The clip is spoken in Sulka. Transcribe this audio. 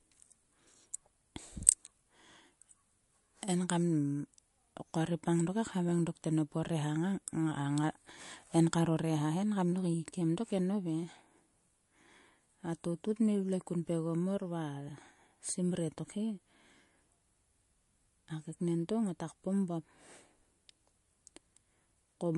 en kam koripang dok he khavaing te nop o reha ngang. ngang en karo reha he he en kam lo keikkikiem dok. e nove. A lotu tmi vle kun pgegom mor va a simre. ttokhe a keknen to ngota kpom vop. Ko